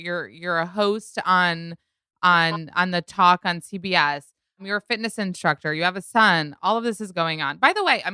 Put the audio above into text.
you're you're a host on on on the talk on CBS. You're a fitness instructor. You have a son. All of this is going on. By the way,